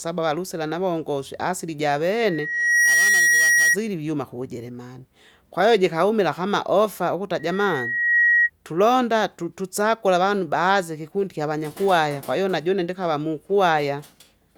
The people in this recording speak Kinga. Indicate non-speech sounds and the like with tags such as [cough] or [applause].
sabu avaluselani avongosi asili ja vene, avana ligo vafazili viuma kujeremani, kwa hiyo jikahumila kama ofa uhuta jamani, tulonda, tudzagula vanu baazi fikundi fya vanya kuwa [noise] ya, kwaiyo na june ndikava mukuwaya,